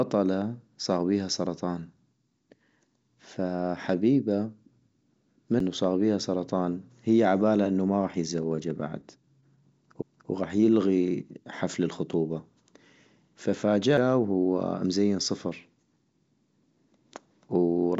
البطلة صاغ بيها سرطان، فحبيبا من انو صاغ بيها سرطان ، هي عبالا انو ما غاح يزوحا بعد، وغاح يلغي حفل الخطوبة - ففاحئا جا وهو مزين صفر، وركع